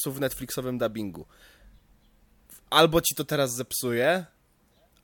w netflixowym dubbingu. Albo ci to teraz zepsuje,